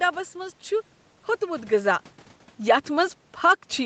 ڈبس منٛز چھ ہوٚتمٖت غذا یتھ منٛز پھكھ چھٖ یوان۔